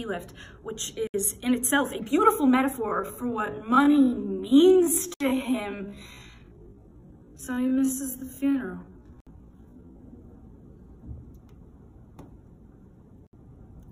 lift, which is in itself a beautiful metaphor for what money means to him. So he misses the funeral.